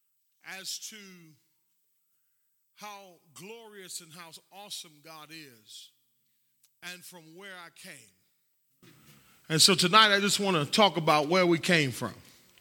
as to how glorious and how awesome God is and from where I came. And so tonight I just want to talk about where we came from.